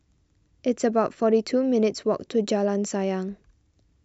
it's about forty two minutes' walk to Jalan Sayang